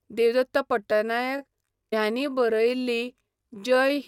देवदत्त पट्टनायक ह्यांनी बरयल्ली 'जय'